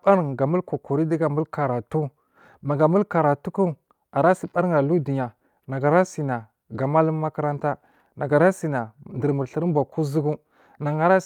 abarin gamul kokari daga kokari duga a mulkora tu a rasi barin alu duya nagu arasina ga mallum makuraita, nagu ara sina durmur tur ubur kuzowogu, nagu, ara